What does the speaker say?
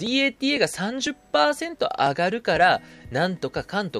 DATA が30%上がるからなんとかかんと